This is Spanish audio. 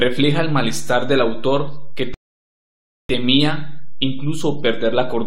Refleja el malestar del autor que temía, incluso, perder la